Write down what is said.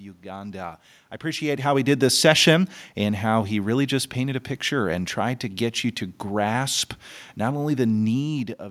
Uganda. I appreciate how he did this session and how he really just painted a picture and tried to get you to grasp not only the need of